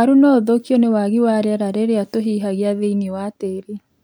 Waru no ũthũkio nĩ wagi wa rĩera rĩrĩa tũhihagia thĩiniĩ wa tĩĩri.